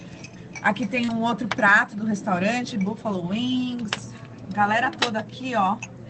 Aqui tem um outro prato do restaurante, Buffalo Wings. Galera toda aqui, ó,